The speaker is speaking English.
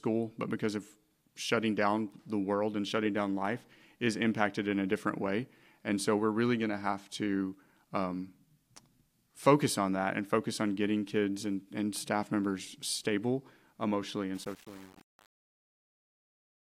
school, but because of shutting down the world and shutting down life, is impacted in a different way. And so we're really going to have to um, focus on that and focus on getting kids and, and staff members stable emotionally and socially and, um, and emotionally again.